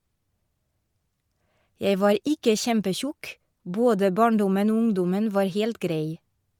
- Jeg var ikke kjempetjukk, både barndommen og ungdommen var helt grei.